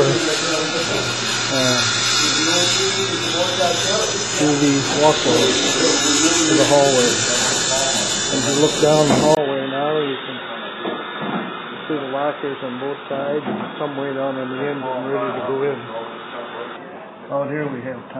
through the walkway to the hallway. As you look down the hallway now, you can see the lockers on both sides and some way down on the end and ready to go in. Out here we have